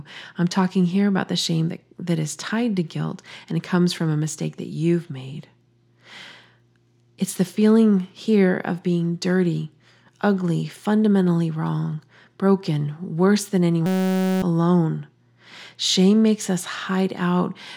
I'm talking here about the shame that, that is tied to guilt and it comes from a mistake that you've made. It's the feeling here of being dirty, ugly, fundamentally wrong, broken, worse than anyone alone. Shame makes us hide out